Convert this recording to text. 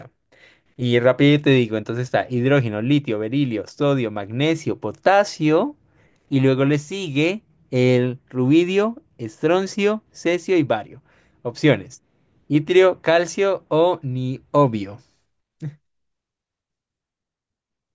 Y rápido te digo, entonces está hidrógeno, litio, berilio, sodio, magnesio, potasio, y luego le sigue el rubidio, estroncio, cesio y bario. Opciones. Itrio, calcio o niobio.